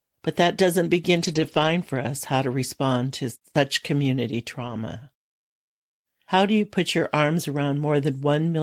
but that doesn't begin to define for us how to respond to such community trauma. How do you put your arms around more than 1